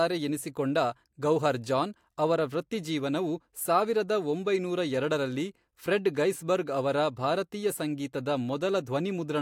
ತಾರೆ ಎನಿಸಿಕೊಂಡ ಗೌಹರ್ ಜಾನ್, ಅವರ ವೃತ್ತಿಜೀವನವು ಸಾವಿರದ ಒಂಬೈನೂರ ಎರಡರಲ್ಲಿ ಫ್ರೆಡ್ ಗೈಸ್ಬರ್ಗ್ ಅವರ ಭಾರತೀಯ ಸಂಗೀತದ ಮೊದಲ ಧ್ವನಿಮುದ್ರಣಗಳಿಂದ